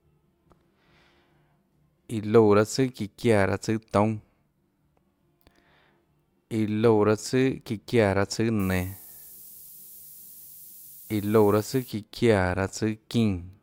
iã loúã raâ tsùàçíã çiáã raâ tsùâ toúnâ, iã loúã raâ tsùà çíã çiáã raâ tsùâ nenå, iã loúã raâ tsùàçíã çiáã raâ tsùâ çínã,